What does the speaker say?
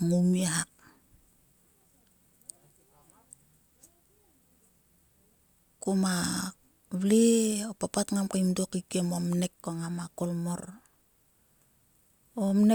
ngoumie hak. Kuma vle o papat ngam kaim dok kaikiem ovnek ko ngama kol mor o vnek